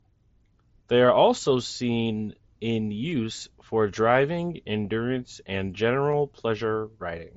They are also seen in use for driving, endurance and general pleasure riding.